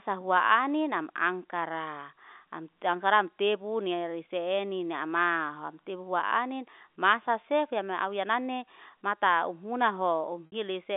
hua anin nam angkara. Am am angkara, am tebuni riseni ni ama hom tebu hua anin masa sef ya au wia nani mata omhuna hoo om hilis